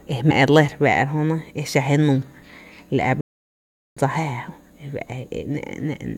e jmⱥ e lɇ re fáá’ra jöne e xa mⱥ nuu, la’ ba jäáä e fá’ e ‘ná’ ‘ná’,